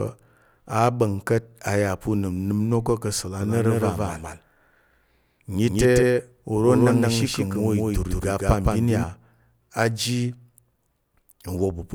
a ɓa̱ng ka̱t a yà pa̱ unəm nəm inok ka̱ sa̱l a noro va màl. Ǹnyi te, oro nak shi ka̱ mmwo idur iga pambin ya a jinwop